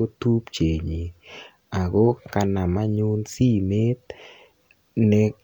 ko tupchet nyii. Ako kanam anyun simet